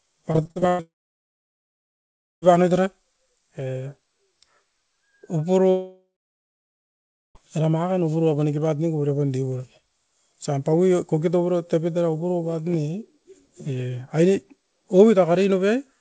tarat tarana panoit era e impurupat era nanga ko nupuru apaniki pat ne kopari pan diuan. Osoan paui o kotet tauara tapi tarako oupat ne, e aini ouit akari noupe